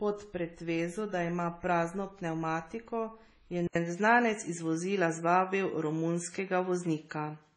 Pod pretvezo, da ima prazno pnevmatiko, je neznanec iz vozila zvabil romunskega voznika.